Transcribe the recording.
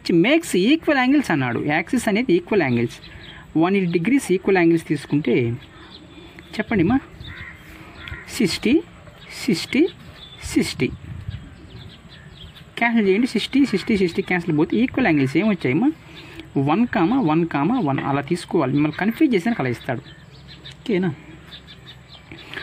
makes equal angles అన్నాడు axis అనేది equal angles one eighty degrees equal angles తీసుకుంటే చెప్పండి మా సిక్స్టీ సిక్స్టీ సిక్స్టీ క్యాన్సిల్ చేయండి సిక్స్టీ సిక్స్టీ సిక్స్టీ క్యాన్సిల్ పోతే ఈక్వల్ యాంగిల్స్ ఏమొచ్చాయమ్మా one comma one comma one అలా తీసుకోవాలి మిమ్మల్ని కన్ఫ్యూజ్ చేసిన కలా ఓకేనా